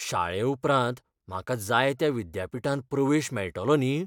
शाळे उपरांत म्हाका जाय त्या विद्यापीठांत प्रवेश मेळतलो न्ही?